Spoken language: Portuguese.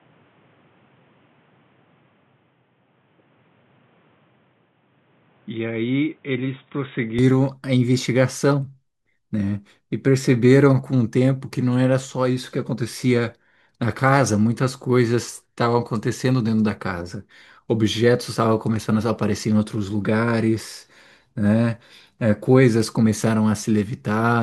E aí eles prosseguiram a investigação. né? E perceberam com o tempo que não era só isso que acontecia na casa, muitas coisas estavam acontecendo dentro da casa. Objetos estavam começando a aparecer em outros lugares, né? É, coisas começaram a se levitar